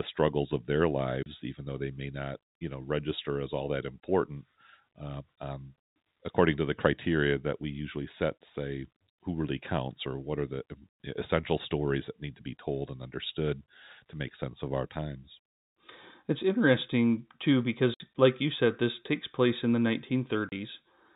struggles of their lives, even though they may not, you know, register as all that important. Uh, um, according to the criteria that we usually set to say who really counts or what are the um, essential stories that need to be told and understood to make sense of our times it's interesting too because like you said this takes place in the 1930s